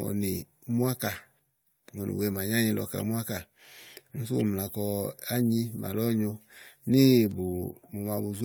ùŋonì iì mu ákà, úɲonì wèe màa nyo ányi lɔ kàá mu ákà, úni sú ù mla lɔ kani ányi màa lɔ ówo nyo níì bù mò màa bu